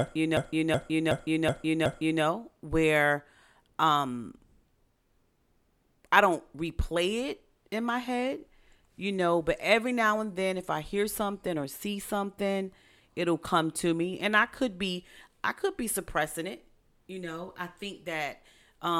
You know where, um, I don't replay it in my head, you know, but every now and then if I hear something or see something, it'll come to me and I could be I could be suppressing it, you know. I think that